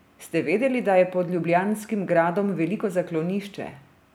Ste vedeli, da je pod ljubljanskim gradom veliko zaklonišče?